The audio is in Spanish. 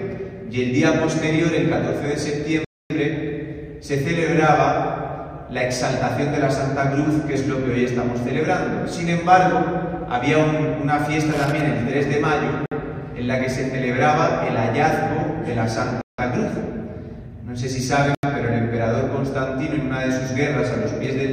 y el día posterior, el 14 de septiembre, se celebraba la exaltación de la Santa Cruz, que es lo que hoy estamos celebrando. Sin embargo, había una fiesta también el 3 de mayo en la que se celebraba el hallazgo de la Santa Cruz. No sé si saben, pero el emperador Constantino en una de sus guerras a los pies del